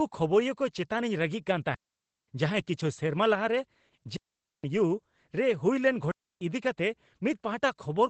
ᱠᱷᱚᱵᱚᱨᱤᱭᱟᱹ ᱠᱚ ᱮᱪᱛᱟᱱᱤᱧ ᱨᱟᱹᱜᱤᱜ ᱠᱟᱱ ᱡᱟᱦᱟᱸᱭ ᱠᱤᱪᱦ ᱥᱮᱨᱢᱟ ᱞᱟᱦᱟᱨᱮ ᱡᱮᱹᱮᱱᱹᱤᱭᱩ ᱨᱮ ᱦᱩᱭᱞᱮᱱ ᱤᱫᱤ ᱠᱟᱛᱮ ᱢᱤᱫ ᱯᱟᱦᱟᱴᱟ ᱠᱷᱚᱵᱚᱨ